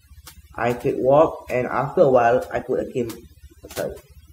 I could walk and after a while I put a cane aside